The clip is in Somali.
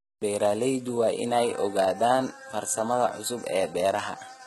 Beeralayda waa in ay ogaadaan farsamada cusub ee beeraha.